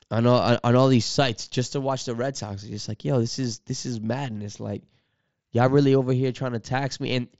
on all on, on all these sites just to watch the Red Sox. It's just like, yo, this is this is madness. Like, y'all really over here trying to tax me and